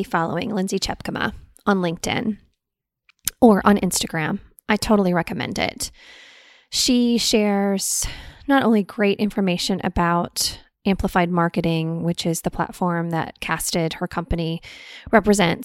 following Lindsay Tjepkema on LinkedIn or on Instagram, I totally recommend it. She shares not only great information about Amplified Marketing, which is the platform that Casted, her company, represents,